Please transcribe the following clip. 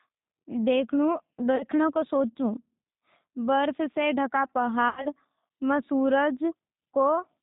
देखण रो सोचूं। बर्फ सै ढके पहाड़ां में सूरज को